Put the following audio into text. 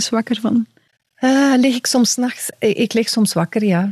wakker van? Eh, lig ik soms nachts... Ik lig soms wakker, ja.